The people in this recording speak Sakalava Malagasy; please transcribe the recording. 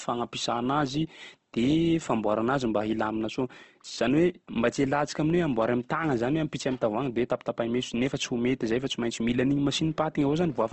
fagnapisahana azy de famboara anazy mba hilamina soa. Zany hoe mba tsy hialantsika amin'ny hoe amboary am'tagna zany hoe apitsy am'tavoahangy de tapatapahy meso nefa tsy ho mety izay fa tsy maintsy mila an'igny machine paty igny avao zany vao